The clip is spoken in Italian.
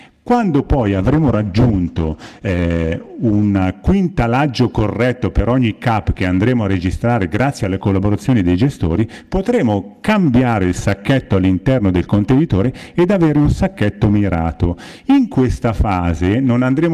quando poi avremo raggiunto eh, un quintalaggio corretto per ogni cap che andremo a registrare grazie alle collaborazioni dei gestori, potremo cambiare il sacchetto all'interno del contenitore ed avere un sacchetto mirato. In questa fase non andremo